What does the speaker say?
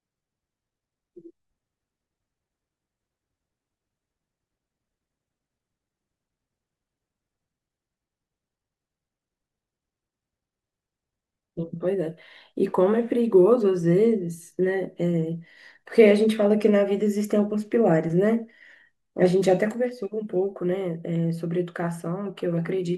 Sim, Pois é. E como é perigoso, às vezes, né? é, porque a gente fala que na vida existem alguns pilares, né? A gente até conversou um pouco, né, é, sobre educação, que eu acredito